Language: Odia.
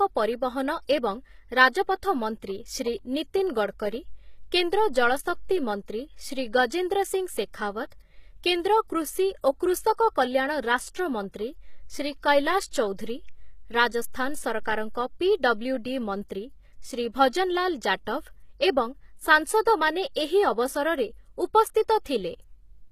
ପରିବହନ ଏବଂ ରାଜପଥ ମନ୍ତ୍ରୀ ଶ୍ରୀ ନିତିନ ଗଡ଼କରୀ, କେନ୍ଦ୍ର ଜଳ ଶକ୍ତି ମନ୍ତ୍ରୀ ଶ୍ରୀ ଗଜେନ୍ଦ୍ର ସିଂ ଶେଖାୱତ, କେନ୍ଦ୍ର କୃଷି ଓ କୃଷକ କଲ୍ୟାଣ ରାଷ୍ଟ୍ରମନ୍ତ୍ରୀ ଶ୍ରୀ କୈଲାଶ ଚୌଧୁରୀ, ରାଜସ୍ଥାନ ସରକାରଙ୍କ ପି.ଡବ୍ଲ୍ୟୁ.ଡି. ମନ୍ତ୍ରୀ ଶ୍ରୀ ଭଜନଲାଲ ଜାଟଭ ଏବଂ ସାଂସଦମାନେ ଏହି ଅବସରରେ ଉପସ୍ଥିତ ଥିଲେ ।